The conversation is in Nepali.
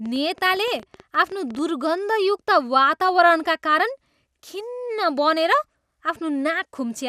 नेताले आफ्नो दुर्गन्धयुक्त वातावरणका कारण खिन्न बनेर आफ्नो नाक खुम्च्याए।